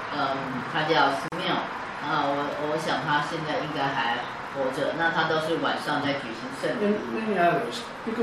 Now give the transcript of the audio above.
嗯，他叫 Simeon，啊，我我想他现在应该还活着。那他都是晚上在举行圣礼。And many others，because